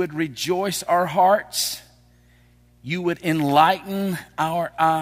would rejoice our hearts, you would enlighten our